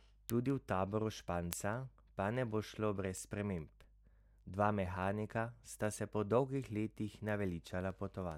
Tudi v taboru Španca pa ne bo šlo brez sprememb: "Dva mehanika sta se po dolgih letih naveličala potovanj.